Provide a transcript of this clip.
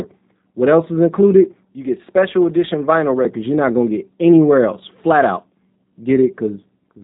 What else is included? You get special edition vinyl records you're not gonna get anywhere else, flat out. Get it? Cause his